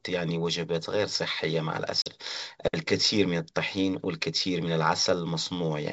يعني وجبات غير صحية مع الأسف الكثير من الطحين والكثير من العسل المصنوع